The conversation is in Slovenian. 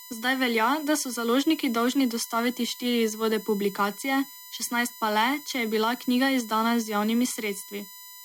Zdaj velja, da so založniki dolžni dostaviti štiri izvode publikacije, šestnajst pa le, če je bila knjiga izdana z javnimi sredstvi.